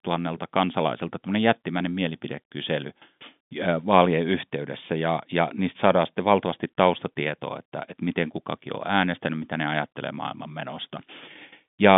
000 kansalaiselta tämmöinen jättimäinen mielipidekysely vaalien yhteydessä ja, ja niistä saadaan sitten valtavasti taustatietoa, että, että miten kukakin on äänestänyt, mitä ne ajattelee maailman menosta. Ja,